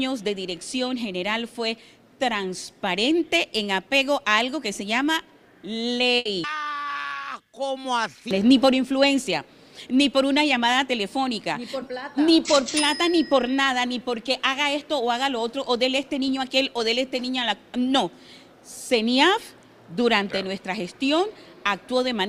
de dirección general fue transparente en apego a algo que se llama ley. Ah, ¿Cómo así? Ni por influencia, ni por una llamada telefónica. Ni por plata. Ni por plata, ni por nada, ni porque haga esto o haga lo otro, o dele este niño a aquel, o dele este niño a la... No. CENIAF durante nuestra gestión actuó de